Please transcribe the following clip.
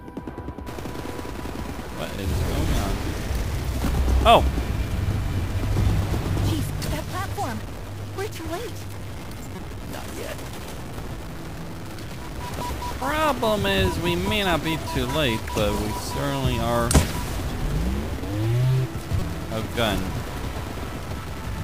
What is going on? Oh! Chief, that platform! We're too late! Not yet. The problem is we may not be too late, but we certainly are outgunned.